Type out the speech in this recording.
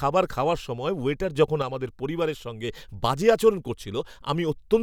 খাবার খাওয়ার সময় ওয়েটার যখন আমাদের পরিবারের সঙ্গে বাজে আচরণ করছিল, আমি অত্যন্ত